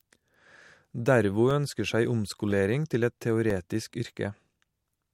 Dervo ønsker seg omskolering til et teoretisk yrke.